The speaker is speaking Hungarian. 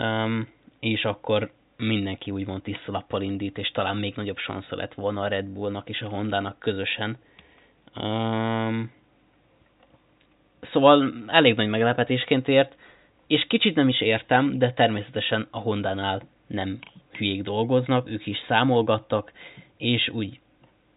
um, és akkor mindenki úgymond tisztalappal indít, és talán még nagyobb sansza lett volna a Red Bullnak és a Hondának közösen. Um, szóval elég nagy meglepetésként ért, és kicsit nem is értem, de természetesen a Hondánál nem hülyék dolgoznak, ők is számolgattak, és úgy